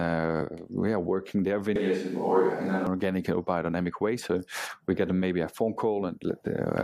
uh, yeah, working their vineyards in, or, in an organic or biodynamic way. So we get maybe a phone call and uh,